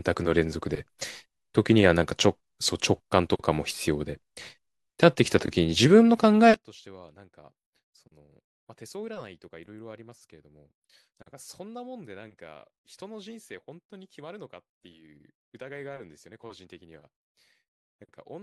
択の連続で。時にはなんかちょ、そう直感とかも必要で。ってなってきたときに、自分の考えとしては、なんか、その、まあ、手相占いとかいろいろありますけれども、なんかそんなもんでなんか、人の人生本当に決まるのかっていう疑いがあるんですよね、個人的には。なんか